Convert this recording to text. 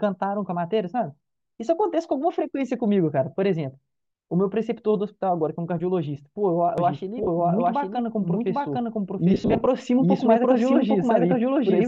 encantaram com a matéria, sabe? Isso acontece com alguma frequência comigo, cara. Por exemplo, o meu preceptor do hospital agora, que é um cardiologista, pô, eu, eu acho ele muito bacana como professor. E isso me aproxima um pouco mais da cardiologia, sabe? E por aí